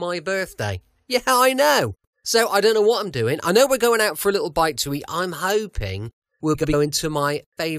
my birthday. Yeah, I know. So I don't know what I'm doing. I know we're going out for a little bite to eat. I'm hoping we'll be going to my favourite